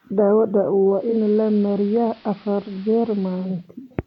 Daawada waa in la mariyaa afar jeer maalintii.